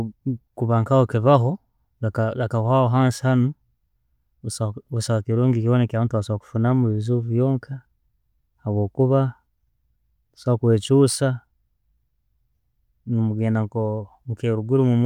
Kuba nkaho kibaho chicka chikawaho hansi hanu, busa busaho kirungi abantu kyebasobora kufunamu, bizibu byonka habwokuba busaho kwechusa, ne mugenda nka ho- heriguru